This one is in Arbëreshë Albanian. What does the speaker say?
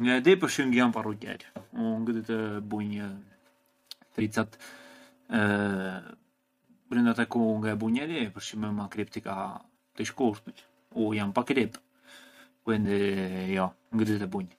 ngë e di përçë ngë jam paruqerë, u ngë di të bunj tricat. Brënda te ku ngë e bunë njeri përçë mëma kript i ka të shkturtur, u jam pa kripë, quindi jo, ngë di t’i bunj.